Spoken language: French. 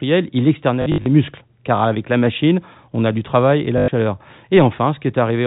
il externalise les muscles car avec la machine, on a du travail et la chaleur. Et enfin, ce qui est arrivé